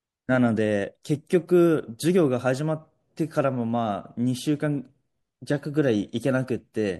なので、結局、授業が始まってからもまあ、2週間弱ぐらい行けなくって、